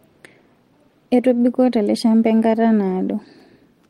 Etobiko te le shamba enkata naado